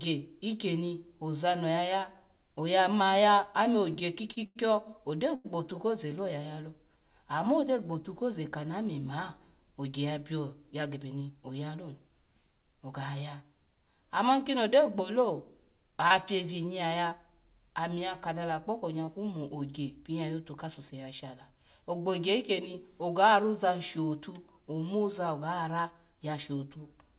ikyeni oza no yaya oma yaya ome ogya kikwikio ogyo gbotu ko zalo oya yalo, ama gyo gbotu koza kana mema, ogya ya bia ya gebe no ya lo ni oga ya, ama kino gyo gbolu, oya pio vini yaya ami ya kada la kpa ka nyaku mo ogya pini ya yotu kasuse ya shala, ogbo gya ikyeni oga roza ni sho tu, omoza ogara ya shotu